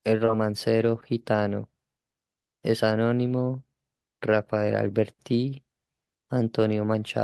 El romancero gitano, es anónimo, Rafael Alberti, Antonio Manchado,